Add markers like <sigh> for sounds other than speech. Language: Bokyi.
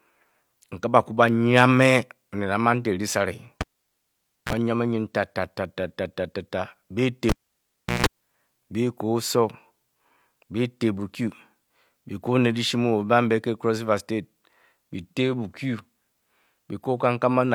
nke-baku-na yameh omed a a man tori-sare, oyameh nyin <unintelligible> bi key bi-kor osowor bi-tey bukie bi-kor oned dyahi. Cross river, bukie bikor kang-kang baned